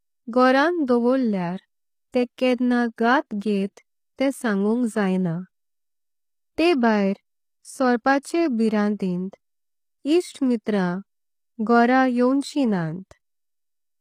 घोरांत दर्वरलेार। ते केद्ना घाट गेल ते सांगुंक जाईना ते भायर सर्पाचे। भीरांतीन इक्ट मित्रं घोरां येवचिं नांत